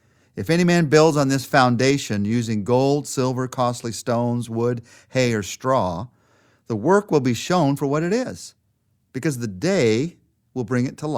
if any man builds on this foundation using gold, silver, costly stones, wood, hay, or straw, the work will be shown for what it is, because the day will bring it to